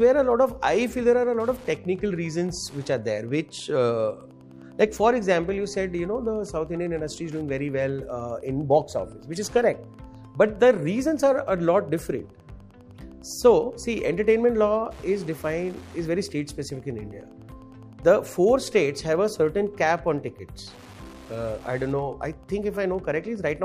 where a lot of I feel there are a lot of technical reasons which are there, which. Uh, like for example, you said you know the South Indian industry is doing very well uh, in box office, which is correct, but the reasons are a lot different. So see, entertainment law is defined is very state specific in India. The four states have a certain cap on tickets. Uh, I don't know. I think if I know correctly, it's right now